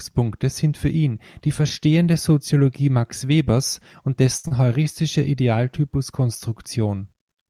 Bezugspunkte sind für ihn die Verstehende Soziologie Max Webers und dessen heuristische Idealtypus-Konstruktion.